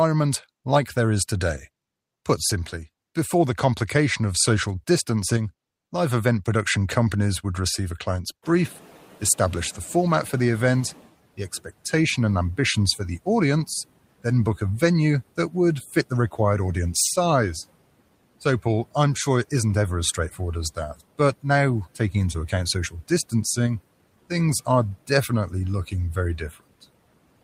environment like there is today. Put simply, before the complication of social distancing, live event production companies would receive a client's brief, establish the format for the event, the expectation and ambitions for the audience, then book a venue that would fit the required audience size. So, Paul, I'm sure it isn't ever as straightforward as that, but now, taking into account social distancing, things are definitely looking very different.